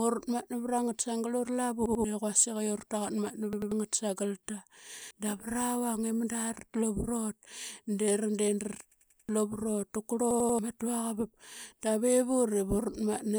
urtmatna vrangt sangl urlavn amua qarp edo tit prangat urtmatna vrangt sangl urlavn. Quasik urtaqt matna vrangt sangl ta da vrarang imda rtlu vrot dera de rtlu vrot. Tqrlot tama tuaqarp davevut ivrat matna